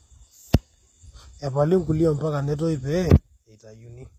epali inkulie mbaka netoyu pee eitauni